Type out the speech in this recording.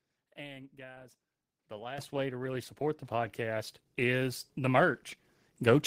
And guys, the last way to really support the podcast is the merch. Go